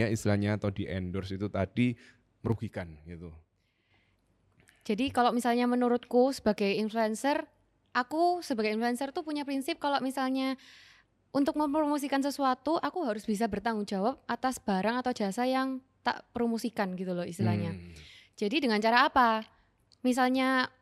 istilahnya atau di endorse itu tadi merugikan gitu. Jadi kalau misalnya menurutku sebagai influencer aku sebagai influencer tuh punya prinsip kalau misalnya untuk mempromosikan sesuatu aku harus bisa bertanggung jawab atas barang atau jasa yang tak promosikan gitu loh istilahnya. Hmm. Jadi dengan cara apa? Misalnya